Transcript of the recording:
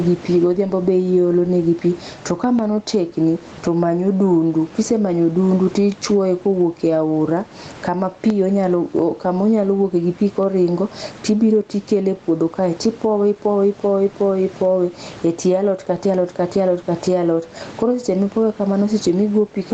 negi pii, godhiambo bende iolonegi pii to ka mano tekni tomany odundu, kisemanyo odundu tichuoye kowuok e aora kama pii onyalo, kama onyalo wuoke gi pii koringo tibiro tikele e puodho kae tipowe, ipowe, ipowe, ipowe ,ipowe e tie alot, ka tie alot ka tie alot, , koro seche mipowe kamano seche ma igo pii